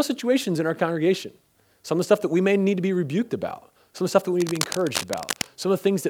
situations in our congregation. Some of the stuff that we may need to be rebuked about, some of the stuff that we need to be encouraged about, some of the things that